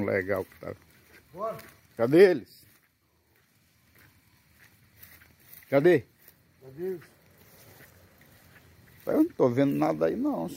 o legal que tá. Cadê eles? Cadê? Cadê eles? Eu não tô vendo nada aí não,